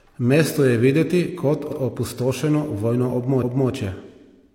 Mesto je videti kot opustošeno vojno območje.